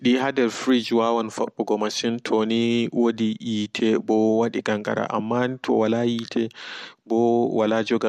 ha nder fridge wawan faɓɓugo masin toni wodi yiite ko kankara am mani towala yiite ɓo wala joga